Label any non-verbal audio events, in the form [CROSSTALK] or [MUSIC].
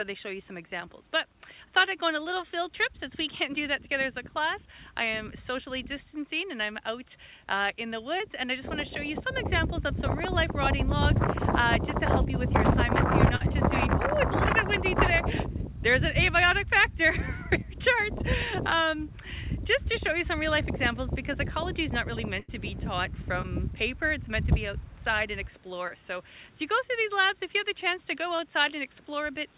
they show you some examples. But I thought I'd go on a little field trip since we [LAUGHS] can't do that together as a class. I am socially distancing and I'm out uh, in the woods, and I just want to show you some examples of some real life rotting logs uh, just to help you with your assignment so you're not just doing, oh, it's a little bit windy today. There's an abiotic factor for [LAUGHS] your chart. Um, just to show you some real life examples because ecology is not really meant to be taught from paper it's meant to be outside and explore so as you go through these labs if you have the chance to go outside and explore a bit